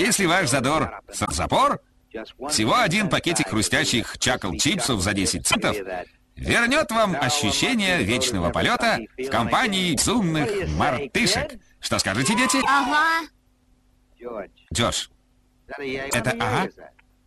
Если ваш задор запор, всего один пакетик хрустящих чакл-чипсов за 10 центов вернет вам ощущение вечного полета в компании безумных мартышек. Что скажете, дети? Ага. Джордж, E это e ага?